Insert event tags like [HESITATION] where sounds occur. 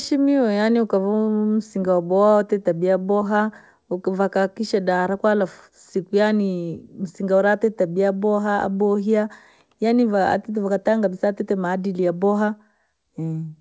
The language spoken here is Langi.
waheshimiiwe yaani ukuvaa musingaa waabowa watitee tabia yaboowa, uka- vakahakikisha da baahara kwala sikuu yaani musinga una atile tabia yaboowa abohia, yaani vatata vakatangaa bisa atilee maadili yaboowa, [HESITATION]